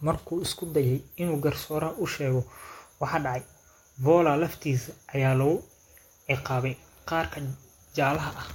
Markii uu isku dayay inuu garsooraha u sheego waxa dhacay, Voller laftiisa ayaa lagu ciqaabay kaarka jaalaha ah.